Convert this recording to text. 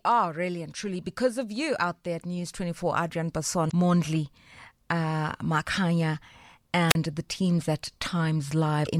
are really and truly, because of you out there at News 24, Adrian Basson, Mondli, uh, Makhanya, and the teams at Times Live The